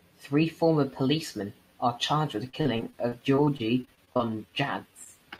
Three former policemen are charged with the killing of Georgiy Gongadze.